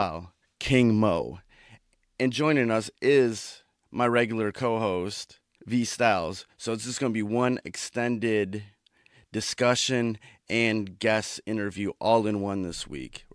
Lawal, King Mo. And joining us is my regular co host, V Styles. So it's just going to be one extended discussion and guest interview all in one this week.